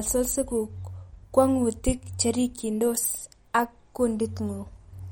muscles iguk kwongutik cherikyindos ak kunditngung